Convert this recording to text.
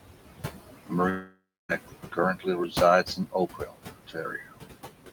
Maria currently resides in Oakville, Ontario.